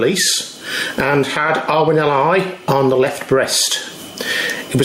release and had RNLI on the left breast. It was